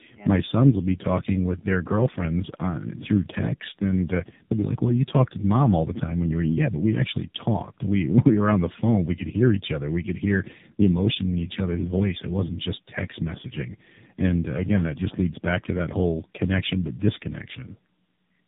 yeah. my sons will be talking with their girlfriends uh, through text, and uh, they'll be like, "Well, you talked to mom all the time when you were yeah, but we actually talked. We we were on the phone. We could hear each other. We could hear the emotion in each other's voice. It wasn't just text messaging." And uh, again, that just leads back to that whole connection but disconnection.